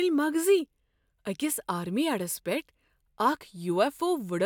ڈٔلۍ مغزٕے أکس آرمی اڑس پیٹھٕ اکھ یوٗ ایف او وڈو